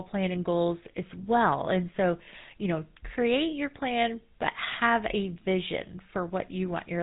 plan and goals as well. And so, you know, create your plan, but have a vision for what you want your